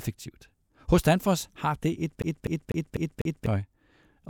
effektivt. Hos Danfoss har det et værktøj,